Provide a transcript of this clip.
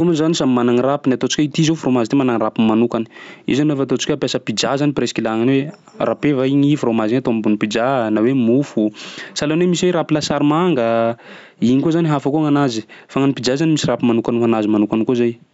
moa zany samby mana gny rapiny, ataontsika hoe ity zao frômazy ty zao mana rapiny manokany. Io zany lafa ataontsika hoe ampiasa pizza zany presque ilana ny hoe rapeva igny frômazy igny atao ambony pizza na hoe mofo. Sahalan'ny hoe misy hoe rapy lasary manga, iny koa zany hafa koa gny anazy. Fa gny an'ny pizza 'zany misy rapy manokany ho anazy manokany koa zay.